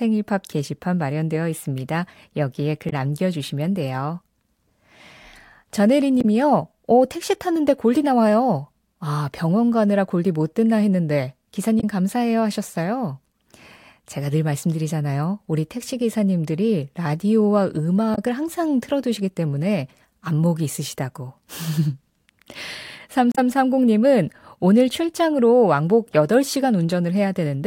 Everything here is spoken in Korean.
생일팝 게시판 마련되어 있습니다. 여기에 글 남겨주시면 돼요. 전혜리 님이요. 어, 택시 탔는데 골디 나와요. 아, 병원 가느라 골디 못 듣나 했는데 기사님 감사해요 하셨어요. 제가 늘 말씀드리잖아요. 우리 택시기사님들이 라디오와 음악을 항상 틀어두시기 때문에 안목이 있으시다고. 3330님은 오늘 출장으로 왕복 8시간 운전을 해야 되는데